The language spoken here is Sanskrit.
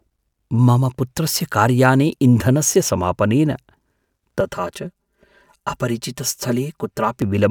मम पुत्रस्य कार्याने इन्धनस्य समापनेन, तथा च अपरिचितस्थले कुत्रापि